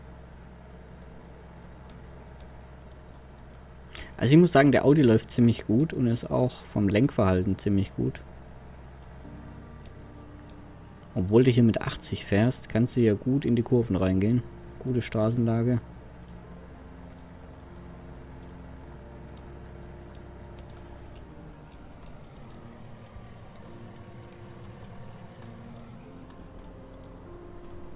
Also ich muss sagen, der Audi läuft ziemlich gut und ist auch vom Lenkverhalten ziemlich gut. Obwohl du hier mit 80 fährst, kannst du ja gut in die Kurven reingehen. Gute Straßenlage.